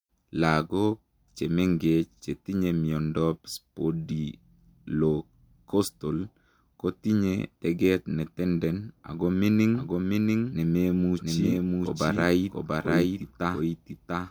Lagok chemengeech chetinye miondop spondylocostal kotinyee teget netenden ago mining nememuchii koparait koititaa.